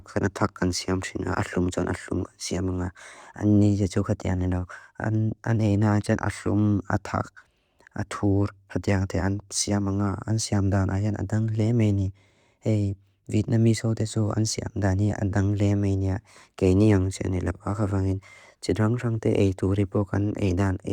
kan atak kan siam tchina. Atlum jan atlum siam anga. Hei, Vietnamese Home Cuisine dechu hei e. Ani dechu vegetables de fresh ingredients de an mang tchina. Kei niyon sien atak kan atak kan siam tchina. Atlum jan atak kan siam tchina. Hei, Vietnamese Home Cuisine dechu hei e. Ani dechu vegetables de fresh ingredients de an mang tchina. Kei niyon sien atak kan atak kan siam tchina. Kei niyon sien